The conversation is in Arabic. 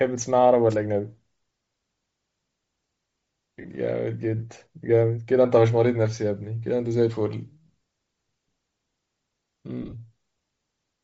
تحب تسمع عربي ولا أجنبي؟ جامد جدا جامد كده انت مش مريض نفسي يا ابني كده انت زي الفل مم.